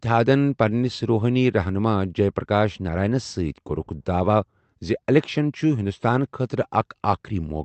اتحادن، پننِس روحٲنی رہنُما جئے پرکاش نارائنس سۭتۍ، کورُکھ داواہ زِ اِلیکشن چھُ ہندوستان خٲطرٕ اکھ آخری